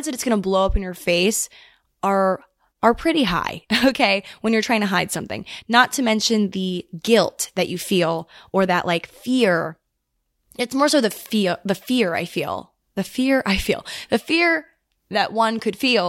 that it's going to blow up in your face are are pretty high, okay, when you're trying to hide something. Not to mention the guilt that you feel or that like fear it's more so the fear the fear I feel. The fear I feel. The fear that one could feel